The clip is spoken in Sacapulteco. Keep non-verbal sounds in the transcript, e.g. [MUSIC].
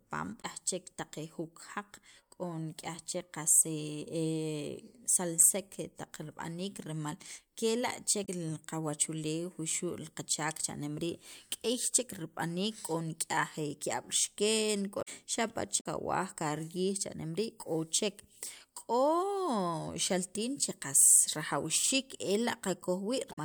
ripaam, nik'yaj chek e jukjaq, k'o nik'yaj chek [HESITATION] salsek taq rib'aniik kela' chek qawachuleew wuxu' li qachaak cha'neem rii' k'ey chek rib'aniik, k'o nik'yaj ki'ab' rixiken, k'o xapa' kawaj kariyij cha'nem rii', k'o chek, k'o xaltin qas rajawxiik ela' qakoj wii' rimal